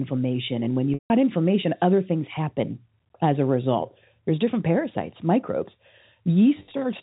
inflammation. And when you've got inflammation, other things happen as a result. There's different parasites, microbes. Yeast starts